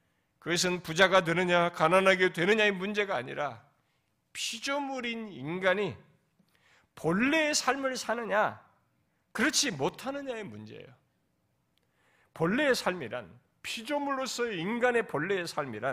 그것은 부자가 되느냐, 가난하게 되느냐의 문제가 아니라 피조물인 인간이 본래의 삶을 사느냐, 그렇지 못하느냐의 문제예요. 본래의 삶이란, 피조물로서의 인간의 본래의 삶이란